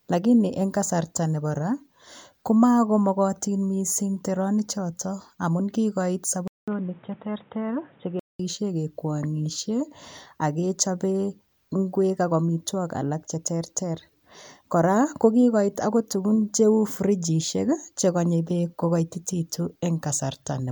Lakini en kasarta nebo raa komo komokotin missing teronik choton amun kikoit saburionik cheterter rii chekiboishen kekwonyishe ak kechobe ingwek ak omitwokik alak cheterter. Koraa ko kikoit okot tukun cheu frigisheki chekonue beek kokotititun en kasarta